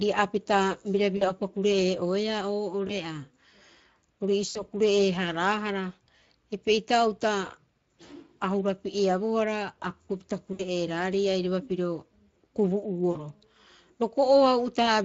ria'apita birabira'upa kure'ee'oeaa oo'ore a, ori iisio kure'ee- haaraahara epe'uta'oo uta a hura pi'eabohara akuku pita kure'eeraarii airaba pirio kubu'uoro. Ro ko'oau utaha'a